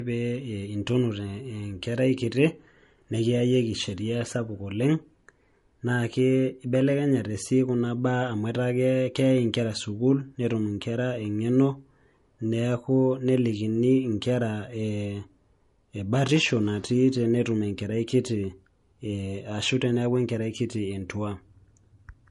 pee intunut enkerai kiti, nikiayieki sheria sapuk oleng, nake ibelekenyate si kuna baa amu etaa keei inkera sukuul netum inkera eng'eno, neeku nelikini inkera batisho natii tenetum enkerai kiti ashu teneeku enkerai kiti entua.